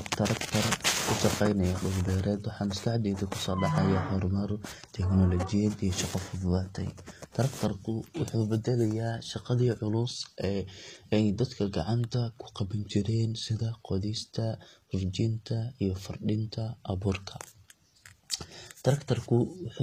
traktor ku shaqeynaya dhul beereed waxa maskaxdayda ku soo dhacaya horumar, tiknoolajiyad iyo shaqo fududaatay. Traktorka wuxuu badalayaa shaqadii culus ee ay dadka gacanta ku qaban jireen sida qodista, rujinta iyo firdhinta abuurka. Traktorka wuxuu